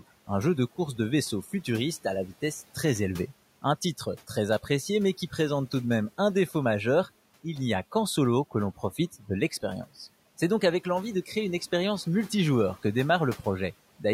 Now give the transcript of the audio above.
un jeu de course de vaisseau futuriste à la vitesse très élevée. Un titre très apprécié mais qui présente tout de même un défaut majeur, il n'y a qu'en solo que l'on profite de l'expérience. C'est donc avec l'envie de créer une expérience multijoueur que démarre le projet.